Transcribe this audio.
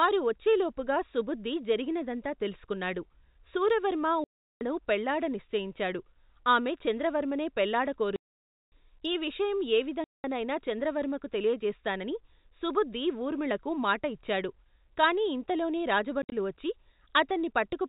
వారు వచ్చేలోపుగా సుబుద్ధి జరిగినదంతా తెలుసుకున్నాడు. శూరవర్మ ఊర్మిళను పెళ్ళాడ నిశ్చయించాడు. ఆమె చంద్రవర్మనే పెళ్ళాడ కోరుతున్నది. ఈ విషయం ఏవిధంగానైనా చంద్రవర్మకు తెలియజేస్తానని సుబుద్ధి ఊర్మిళకు మాట ఇచ్చాడు. కాని ఇంతలోనే రాజుభటులు వచ్చి అతన్ని పట్టుకుపోయి